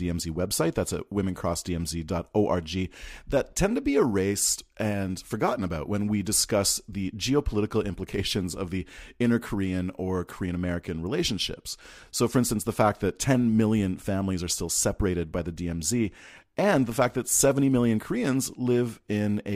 DMZ website. That's at womencrossdmz.org that tend to be erased and forgotten about when we discuss the geopolitical implications of the inner Korean or Korean American relationships. So, for instance, the fact that 10 million families are still separated by the DMZ and the fact that 70 million Koreans live in a